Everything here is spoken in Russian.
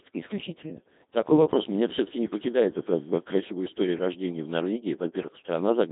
исключительно. Такой вопрос меня все-таки не покидает. Это э, красивая история рождения в Норвегии. Во-первых, страна